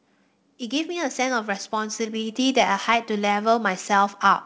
it gave me a sense of responsibility that I had to level myself up